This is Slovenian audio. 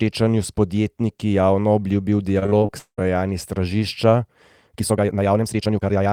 srečanju s podjetniki javno obljubil dialog s krajani Stražišča, ki so ga na javnem srečanju krajanov v